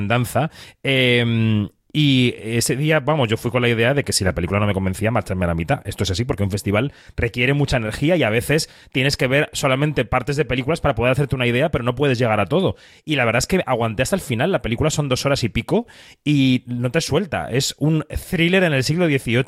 en danza. Em, y ese día, vamos, yo fui con la idea de que si la película no me convencía, marcharme a la mitad. Esto es así porque un festival requiere mucha energía y a veces tienes que ver solamente partes de películas para poder hacerte una idea, pero no puedes llegar a todo. Y la verdad es que aguanté hasta el final. La película son dos horas y pico y no te suelta. Es un thriller en el siglo XVIII